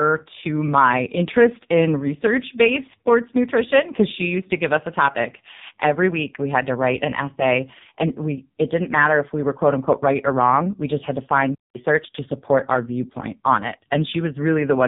to my interest in research based sports nutrition because she used to give us a topic every week we had to write an essay and we it didn't matter if we were quote unquote right or wrong we just had to find research to support our viewpoint on it and she was really the one